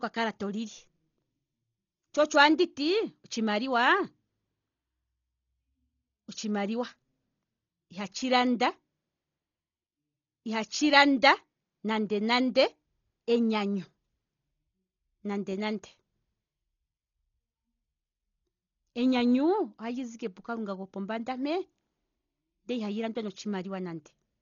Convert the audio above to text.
toka kala to lili, tsho otsho anditi, otshimaliwa, otshimaliwa ihatshi landa, ihatshi landa nande nande enyanyu nande nande, enyanyu ohalizi ike pukalunga gopombanda mpee ndele ihali landwa notshimaliwa